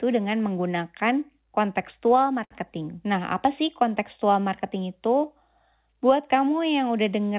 dengan menggunakan kontekstual marketing. Nah, apa sih kontekstual marketing itu? Buat kamu yang udah